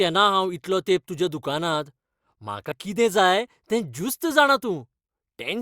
येना हांव इतलो तेंप तुज्याच दुकानांत, म्हाका कितें जाय तें ज्युस्त जाणा तूं,